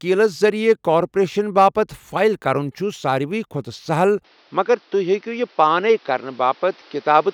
ؤکیٖلَس ذٔریعہٕ کارپوریشن باپتھ فائل کرُن چھُ ساروِی کھۄتہٕ سَہَل، مگر تُہۍ ہٮ۪کِو یہِ پانَے کرنہٕ باپتھ کتابہٕ